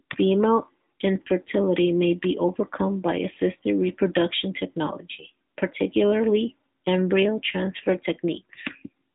Female infertility may be overcome by assisted reproduction technology, particularly embryo transfer techniques.